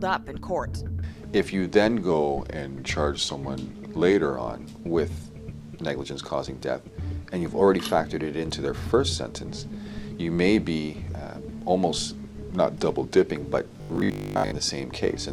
up in court. If you then go and charge someone later on with negligence causing death, and you've already factored it into their first sentence, you may be uh, almost not double dipping, but retrying the same case. And